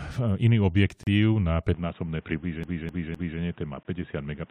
iný objektív na 5-násobné priblíženie, ten má 50 megapixelové rozlíšenie